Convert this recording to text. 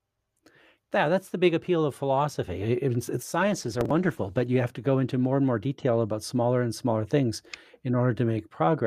Yeah, that's the big appeal of philosophy. It's, it's sciences are wonderful, but you have to go into more and more detail about smaller and smaller things in order to make progress.